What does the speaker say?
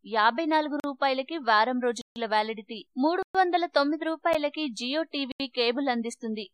యాభై నాలుగు రూపాయలకి వారం రోజుల వ్యాలిడిటీ మూడు వందల తొమ్మిది రూపాయలకి జియో టీవీ కేబుల్ అందిస్తుంది